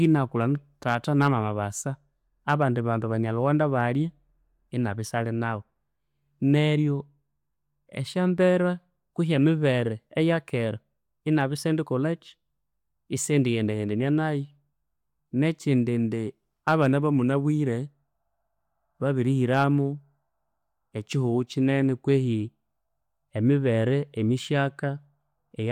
inakulha nathatha namama basa, abandi abanyalhughanda balya inabya isali nabu. Neryo esyambera kwhi emibere eyakera inabya isendikolhakyi, isendighendaghendania nayu. Nekyindi indi, abana abamunabwire, babirihiramu ekyihugho kyinene, kwihi emibere emihyaka